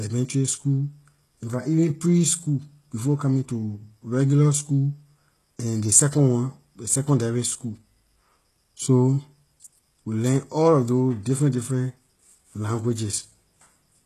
elementary school infact even pre- school before coming to regular school and ley second one ley secondary school so we learn all of those different different languages